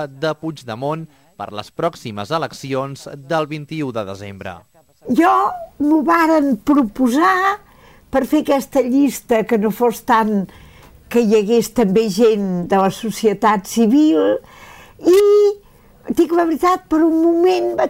de Puigdemont per les pròximes eleccions del 21 de desembre. Jo m'ho varen proposar per fer aquesta llista que no fos tan que hi hagués també gent de la societat civil i dic la veritat, per un moment vaig